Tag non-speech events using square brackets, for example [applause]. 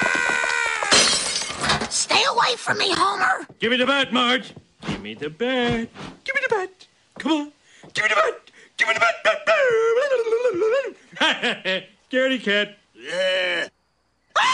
Stay away from me, Homer. Give me the bat, Marge. Give me the bat. Give me the bat. Come on. Give me the bat. Give me the bat. bat, [laughs] bat. Scaredy cat.